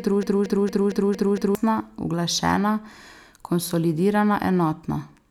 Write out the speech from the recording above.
enoglasna, uglašena, konsolidirana, enotna.